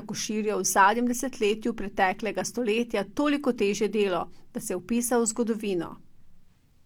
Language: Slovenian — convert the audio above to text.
Koširja v zadnjem desetletju preteklega stoletja toliko težje delo, da se je vpisal v zgodovino.